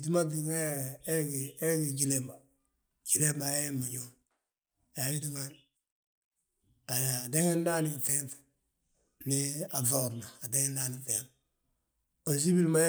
ma, he gí jídemba, jídemba hee hi ngolu. ateegi ndaani fŧeenŧ nda aŧoorna, ateeg ndaani fŧeenŧ. Unsibili ma he